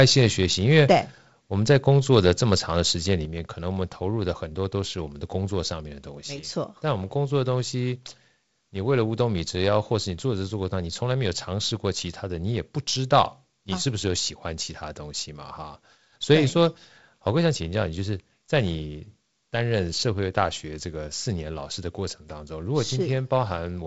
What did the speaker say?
心的学习，因为对，我们在工作的这么长的时间里面，可能我们投入的很多都是我们的工作上面的东西，没错。但我们工作的东西。你为了乌冬米折腰，或是你做着做过当，你从来没有尝试过其他的，你也不知道你是不是有喜欢其他的东西嘛？哈，所以说，我非想请教你，就是在你担任社会大学这个四年老师的过程当中，如果今天包含我